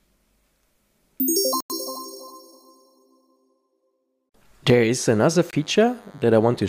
There is another feature that I want to